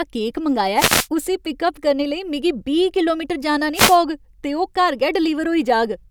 Cake मंगाया ऐ, उस्सी पिक अप करने लेई मिगी बीह् किलोमीटर जाना नेईं पौग ते ओह् घर गै डलीवर होई जाग।